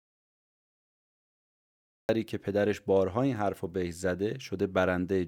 فقط دختری که پدرش بارها این حرف رو زده شده برنده